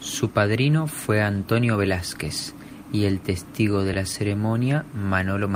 Su padrino fue Antonio Velázquez y el testigo de la ceremonia Manolo